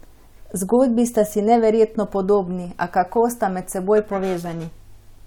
Zgodbi sta si neverjetno podobni, a kako sta med seboj povezani?